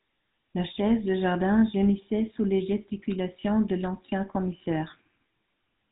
La chaise de jardin gémissait sous les gesticulations de l’ancien commissaire